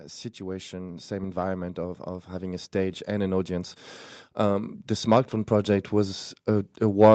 situation, same environment of of having a stage and an audience. Um, the smartphone project was a, a work